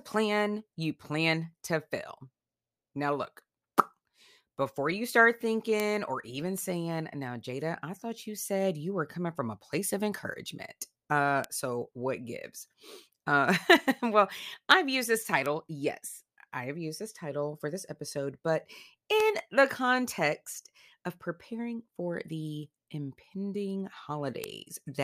plan, you plan to fail. Now look, before you start thinking or even saying, now, Jada, I thought you said you were coming from a place of encouragement. Uh, so what gives? Uh, well, I've used this title. Yes, I have used this title for this episode, but in the context of preparing for the impending holidays that